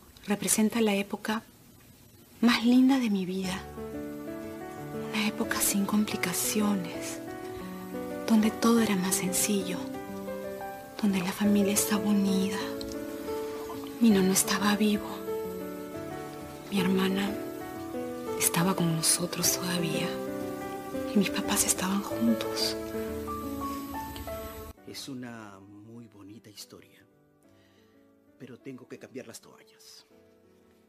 representa la época más linda de mi vida. Una época sin complicaciones donde todo era más sencillo, donde la familia estaba unida. Mi nono estaba vivo. Mi hermana estaba con nosotros todavía. Y mis papás estaban juntos. Es una muy bonita historia. Pero tengo que cambiar las toallas.